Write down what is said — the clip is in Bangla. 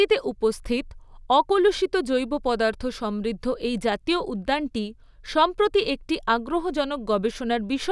উপস্থিত অকলুষিত জৈব পদার্থ সমৃদ্ধ এই জাতীয় উদ্যানটি সম্প্রতি একটি আগ্রহজনক গবেষণার বিষয়